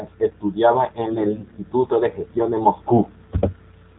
estudiaba en el Instituto de gestión de Moscú.